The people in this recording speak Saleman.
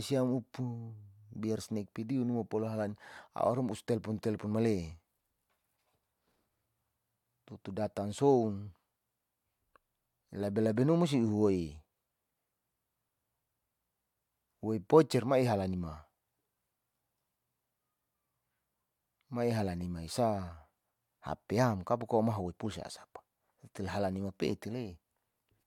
masiam upu biar snek pidio numa polo halan a'u rumus telpon telpon male tutu datan soun labe labe numu sihuwei pocer mai ihala nima, mai hala nima esa hapeyam kabokoa mahu ipusi asapa te hala nima pe'etile